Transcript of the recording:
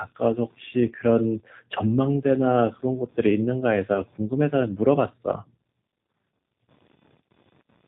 가까워서 혹시 그런 전망대나 그런 곳들이 있는가 해서 궁금해서 물어봤어.